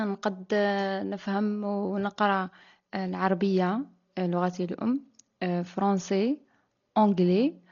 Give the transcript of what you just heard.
نقد نفهم و نقرا العربية، لغيت الأم، فرونسي، أونجلي،